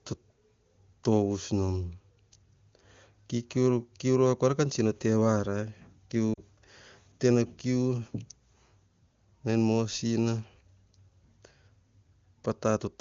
tovis nom. Kiu rova ka tsi te va rai. Kiu tenekiiu, na en mosina pa ta toto